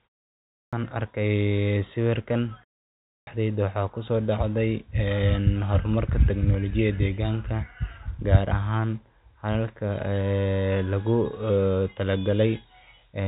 Markan arkey sawirkan, maskaxdeyda waxa kusodacdey een hormarka technology deqanka, gar ahaan dalalka ee logutalagay,